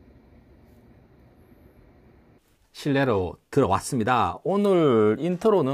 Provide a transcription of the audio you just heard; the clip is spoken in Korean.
실내로 들어왔습니다. 오늘 인트로는